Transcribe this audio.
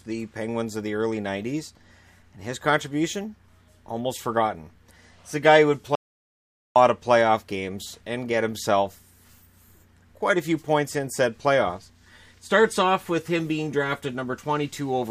the Penguins of the early 90s, and his contribution, almost forgotten. It's a guy who would play of playoff games and get himself quite a few points in said playoffs Starts off with him being drafted number 22